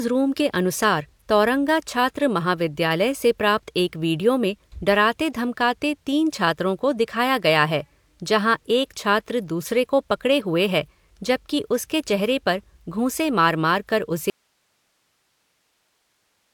newsroom के अनुसार, Tauranga छात्र महाविद्यालय से प्राप्त एक वीडियो में डराते धमकाते तीन छात्रों को दिखाया गया है जहाँ एक छात्र दूसरे को पकड़े हुए है, जबकि उसके चेहरे पर घूंसे मार मार कर उसे